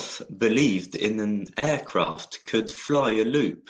believed an aircraft could fly a loop,